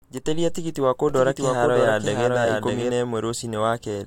njĩtĩria tigiti wakũndwara kĩharo ya ndege thaa ikũmi na ĩmwe rũcinĩ wakerĩ